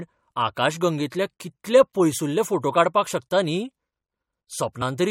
आकाशगंगेतले कितले पयसुल्ले फोटे काडपाक शकता, न्ही. सपनांत तरी